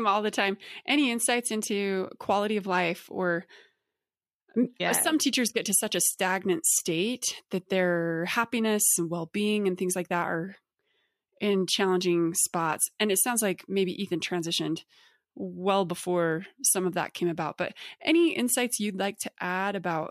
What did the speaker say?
all the time, any insights into quality of life or uh, yeah. some teachers get to such a stagnant state that their happiness and well-being and things like that are in challenging spots. And it sounds like maybe Ethan transitioned well before some of that came about. But any insights you'd like to add about